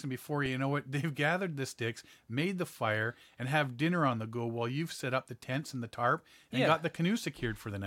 and before you know it, they've gathered the sticks, made the fire, and have dinner on the go while you've set up the tents and the tarp and yeah. got the canoe secured for the night.